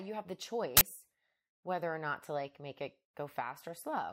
you have the choice whether or not to like make it go fast or slow.